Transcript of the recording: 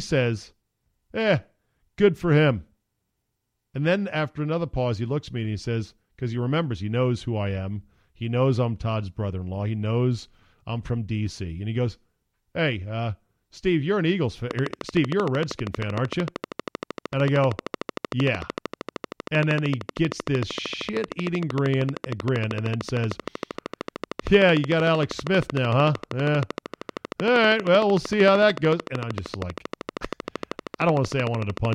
says, eh, good for him. And then after another pause, he looks at me and he says, because he remembers, he knows who I am. He knows I'm Todd's brother in law. He knows I'm from D.C. And he goes, hey, uh, Steve, you're an Eagles fan. Er, Steve, you're a Redskin fan, aren't you? And I go, yeah. And then he gets this shit eating grin, uh, grin and then says, yeah, you got Alex Smith now, huh? Yeah. All right. Well, we'll see how that goes. And I'm just like, I don't want to say I wanted to punch